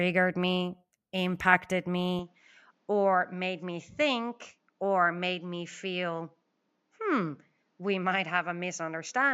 triggered me, impacted me, or made me think, or made me feel, hmm, we might have a misunderstanding